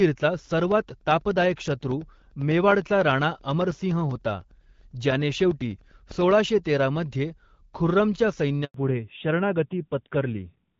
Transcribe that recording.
सर्वात तापदायक शत्रू मेवाडचा राणा अमरसिंह होता, ज्याने शेवटी सोळाशे तेरा मध्ये खुर्रमच्या सैन्यापुढे शरणागती पत्करली.